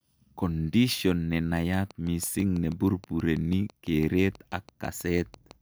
Kondision nenaiyat mising' neburbureni kereet ak kaseet